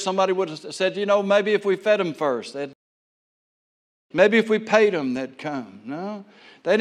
somebody would have said, you know, maybe if we fed them first, they'd, maybe if we paid them, they'd come. No, they